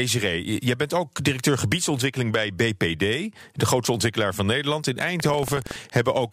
Desiree, jij bent ook directeur gebiedsontwikkeling bij BPD. De grootste ontwikkelaar van Nederland. In Eindhoven hebben ook...